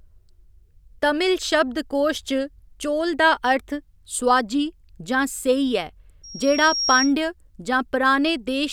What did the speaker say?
तमिल शब्दकोश च, चोल दा अर्थ सोआजी जां सेई ऐ जेह्‌‌ड़ा पांड्य जां पुराने देश